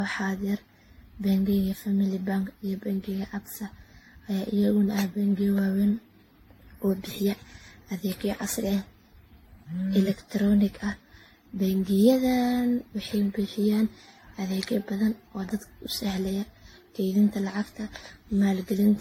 waxaa dheer bangiga family bank iyo bangiga absa ayaa iyaguna ah bangiyo waaweyn oo bixiya adeegyo casri ah oo elektaroonik ah. Bangiyadan waxay bixiyaan adeegyo badan oo dadka u sahlaya kaydinta lacagta, maalgelinta